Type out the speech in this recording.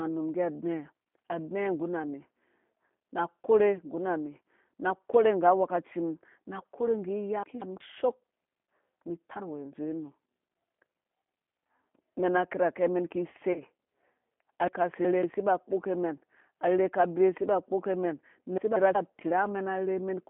num ngge nga adɛ adɛ nggu na mi na korhe nggu nami na korhe gu awekaci mum na korhe nggu iya mum kishoo mi taarh uwɛ dzowe unum mena kirhakɛ mɛn ki sei arherhe ka sei si ba kpokpe mɛn arherhe ka bewe si ba kpoke mɛn unerha si ba tirha mɛn arherhe men